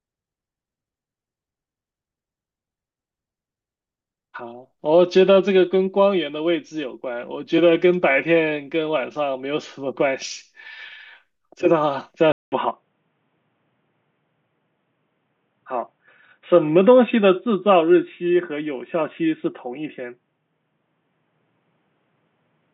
好，我觉得这个跟光源的位置有关，我觉得跟白天跟晚上没有什么关系。这道这道题不好。好，什么东西的制造日期和有效期是同一天？